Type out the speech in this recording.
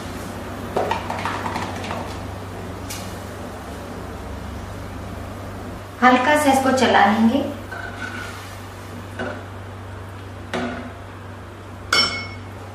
हल्का सा इसको चला लेंगे